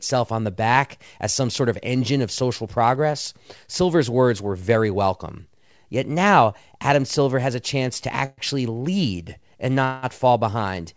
itself on the back as some sort of engine of social progress, Silver's words were very welcome. Yet now, Adam Silver has a chance to actually lead and not fall behind,